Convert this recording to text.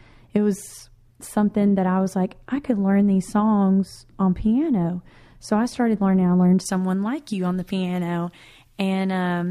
it was something that I was like, I could learn these songs on piano. So I started learning. I learned someone like you on the piano, and um,